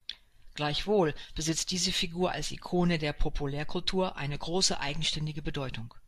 Gleichwohl besitzt diese Figur als Ikone der Populärkultur eine große eigenständige Bedeutung.